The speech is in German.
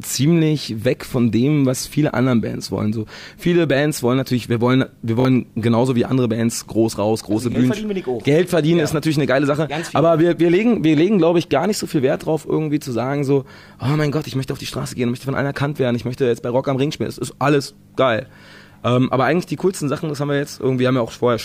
ziemlich weg von dem, was viele anderen Bands wollen. So viele Bands wollen natürlich, wir wollen, wir wollen genauso wie andere Bands groß raus, also große also Geld Bühnen. Verdienen Geld verdienen ja. ist natürlich eine geile Sache. Aber wir, wir legen, wir legen, glaube ich, gar nicht so viel Wert drauf, irgendwie zu sagen so, oh mein Gott, ich möchte auf die Straße gehen, ich möchte von allen erkannt werden, ich möchte jetzt bei Rock am Ring spielen. Das ist alles geil. Ähm, aber eigentlich die coolsten Sachen, das haben wir jetzt irgendwie, haben wir auch vorher